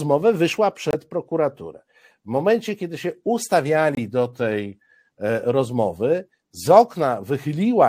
rozmowę, wyszła przed prokuraturę. W momencie, kiedy się ustawiali do tej e, rozmowy, z okna wychyliła